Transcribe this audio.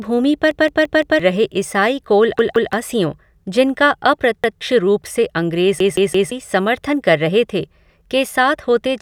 भूमि पर कब्ज़ा कर रहे ईसाई कोल आदिवासियों, जिनका अप्रत्यक्ष रूप से अंग्रेज़ अधिकारी समर्थन कर रहे थे, के साथ होते